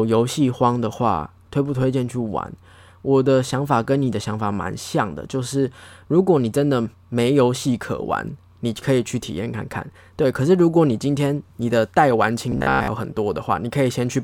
游戏荒的话，推不推荐去玩？我的想法跟你的想法蛮像的，就是如果你真的没游戏可玩。你可以去体验看看，对。可是如果你今天你的待玩清单还有很多的话，你可以先去